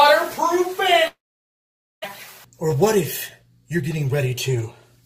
waterproof fanny Or what if you're getting ready to